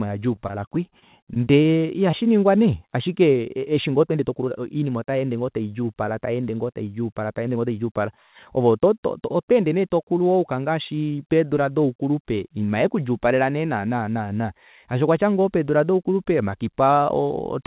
oyadjuupala kwii ashike ihashiningwa nee eshingoo tokulu oinima otayeende ngoo taidjuupala tayeende ngoo taidjuupala tayeende ngoo taidjuupala ove otweende neetokulu wayuka ngaashi peedula doukulupe oinima yekuduupalela nee naana naana shaashi okwatya ngoo pedula doukulupe omakipa